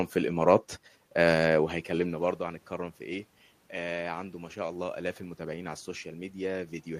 في الامارات آه، وهيكلمنا برضه عن اتكرم في ايه آه، عنده ما شاء الله الاف المتابعين على السوشيال ميديا فيديوهاته